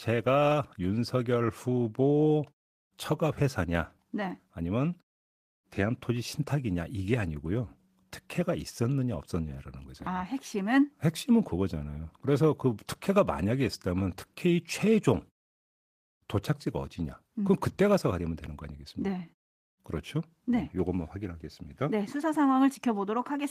주체가 윤석열 후보 처가 회사냐, 네. 아니면 대한토지 신탁이냐 이게 아니고요. 특혜가 있었느냐 없었느냐라는 거죠. 아, 핵심은? 핵심은 그거잖아요. 그래서 그 특혜가 만약에 있었다면 특혜의 최종 도착지가 어디냐. 그럼 음. 그때 가서 가려면 되는 거 아니겠습니까? 네. 그렇죠? 네. 어, 요것만 확인하겠습니다. 네, 수사 상황을 지켜보도록